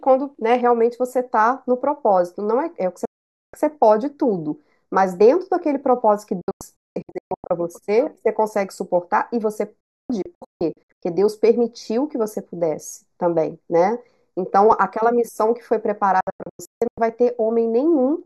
quando, né, realmente você está no propósito. Não é, é o que você que você pode tudo, mas dentro daquele propósito que Deus se reservou para você, você consegue suportar e você pode, por quê? Porque Deus permitiu que você pudesse também, né? Então, aquela missão que foi preparada para você não vai ter homem nenhum